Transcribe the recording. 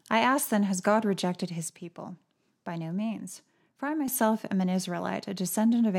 I ask then, has God rejected his people? By no means. For I myself am an Israelite, a descendant of